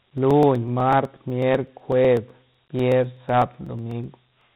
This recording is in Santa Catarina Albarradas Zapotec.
Luiñ, mart, mierk, jueb, vier, saab, domiung.